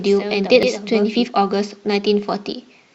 seven W and date is twenty fifth August nineteen forty